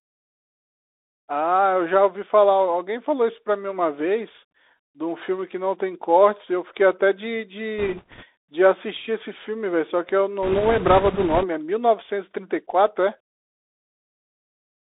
Ah, eu já ouvi falar. Alguém falou isso pra mim uma vez, de um filme que não tem cortes. Eu fiquei até de, de, de assistir esse filme, velho. Só que eu não, não lembrava do nome. É mil novecentos e e trinta e quatro, é?